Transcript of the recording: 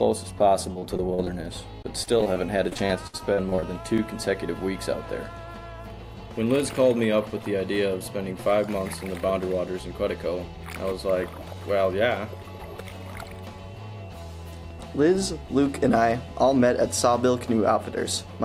close as possible to the wilderness, but still haven't had a chance to spend more than two consecutive weeks out there. When Liz called me up with the idea of spending five months in the Boundary Waters in Quetico, I was like, well, yeah. Liz, Luke, and I all met at Sawbill Canoe Outfitters,